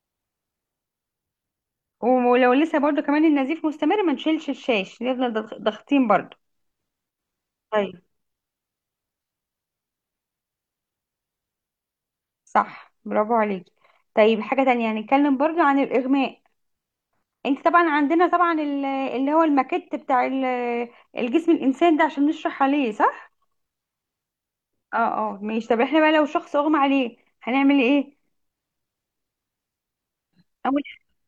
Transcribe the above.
ولو لسه برضو كمان النزيف مستمر ما نشيلش الشاش نفضل ضغ- ضاغطين برضو طيب صح برافو عليكي طيب حاجة تانية هنتكلم برضو عن الإغماء انت طبعا عندنا طبعا ال- اللي هو الماكيت بتاع ال- الجسم الإنسان ده عشان نشرح عليه صح؟ اه اه ماشي طب احنا بقى لو شخص أغمى عليه هنعمل ايه؟ أول